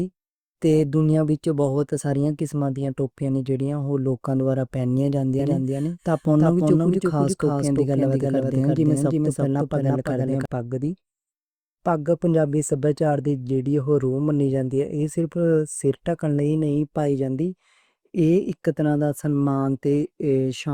تے دنیا وی تے اصلیں قسمّاں دیاں ٹوپیاں جیڑے لوکاں دوارے پہنیاں جاندے نے۔ پگ پنجابی ثقافت دا جڑا رتبہ وکھرا اے، ایہ صرف سر ڈھانپݨ لئی